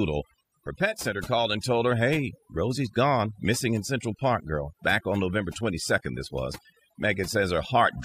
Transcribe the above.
doodle. Her pet center called and told her, hey, Rosie's gone, missing in Central Park, girl. Back on November 22nd, this was. Megad says her heart